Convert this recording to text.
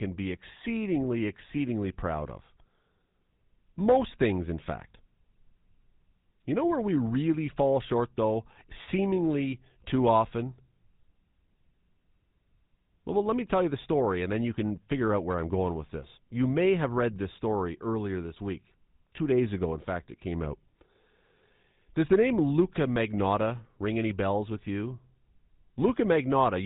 can be exceedingly, exceedingly proud of. Most things, in fact. You know where we really fall short, though, seemingly too often? Well, let me tell you the story, and then you can figure out where I'm going with this. You may have read this story earlier this week, two days ago, in fact, it came out. Does the name Luka Magnotta ring any bells with you? Luka Magnotta,